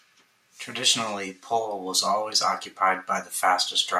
Traditionally, pole was always occupied by the fastest